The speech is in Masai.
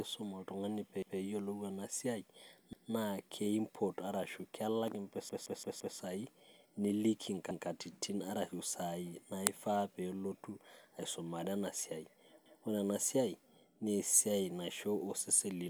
tenisum oltung'ani enasiaai naa kelak iropiyiani niliki isai naifaa nelotu asumare ena siaai, ore enasiaai naa kisho osesen